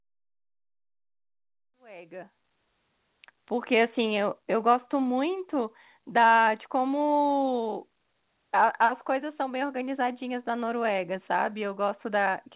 entre Canadá e Noruega. Porque, assim, eu, eu gosto muito da, de como a- As coisas são bem organizadinhas na Noruega, sabe? Eu gosto da